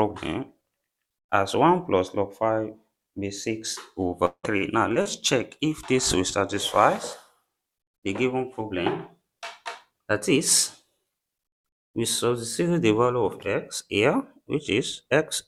problem as 1 plus log 5 base 6 over 3. Now let's check if this will satisfy the given problem. That is, we substitute the value of x here, which is x